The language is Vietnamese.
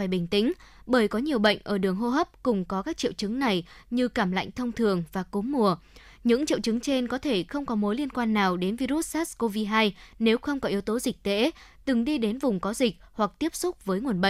bình tĩnh bởi có nhiều bệnh ở đường hô hấp cùng có các triệu chứng này như cảm lạnh thông thường và cúm mùa. Những triệu chứng trên có thể không có mối liên quan nào đến virus SARS-CoV-2 nếu không có yếu tố dịch tễ, từng đi đến vùng có dịch hoặc tiếp xúc với nguồn bệnh.